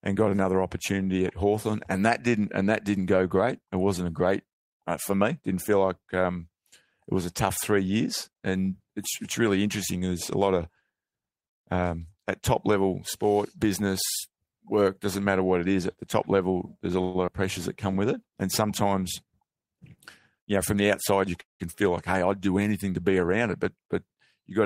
and got another opportunity at Hawthorn, and that didn't and that didn't go great. It wasn't a great uh, for me. Didn't feel like um, it was a tough three years, and it's it's really interesting. There's a lot of um, at top level sport, business, work doesn't matter what it is. At the top level, there's a lot of pressures that come with it, and sometimes, you know, from the outside, you can feel like, hey, I'd do anything to be around it, but but you got